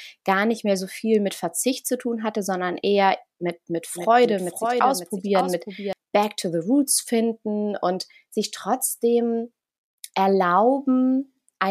gar nicht mehr so viel mit Verzicht zu tun hatte, sondern eher mit, mit Freude, mit sich ausprobieren, mit Back to the Roots finden und sich trotzdem erlauben, ein